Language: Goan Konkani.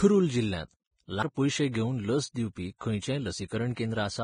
उखरुल जिल्ल्यांत लागसार पयशे घेवन लस दिवपी खंयचेंय लसीकरण केंद्र आसा?